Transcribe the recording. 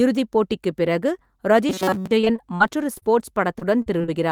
இறுதிப் போட்டிக்குப் பிறகு, ரஜிஷா விஜயன் மற்றொரு ஸ்போர்ட்ஸ் படத்துடன் திரும்புகிறார்.